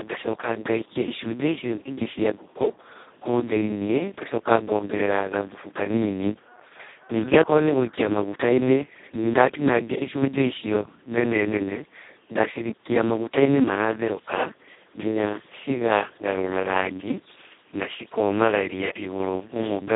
ngacoka ngaikia icunjĩ icio ingĩ cia ngũkũ kũu thĩiniĩ, ngacoka ngongerera gathubu kanini. Ningĩ akorwo nĩ gũikia maguta-inĩ, ndatinangia icunjĩ icio nene nene, ngacirikia maguta-inĩ maratherũka nginya cikagarũra rangi na cikomagaria igũrũ. Ũguo